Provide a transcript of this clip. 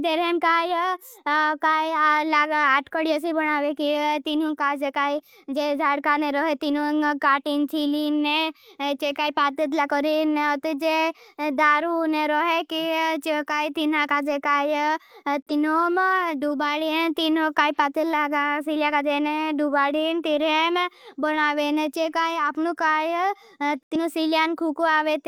तरहें काई लाग अटकड़ी ओसी बनावे। कि तीनों काज काई जे जाड़काने रोहे। तीनों काटिन, शीलिन, चे काई पातिल लाकरिन, तुझे दारूने रोहे। कि तीनों काज काई तीनों डूबाडिन, तीनों काई पातिल लाग सीलिया काजेन। तुझे दारूने डूबाडिन, तीनों काई पातिल लाकरिन, तुझे दारूने डूबाडिन, तीनों काई